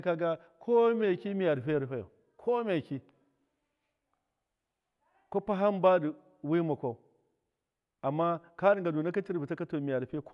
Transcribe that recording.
kaga komeki miya ta rufe rufayau kwapa hamba du wi ma kwau ama ka ɗɨnga du naka tɨr bɨtaka to miya rufe